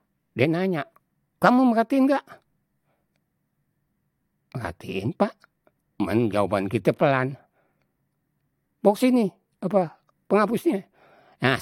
die nanya, kamu merhatiin nggak, merhatiin pak, cuman jawaban kite pelan, bawa kesini apa penghapusnye nah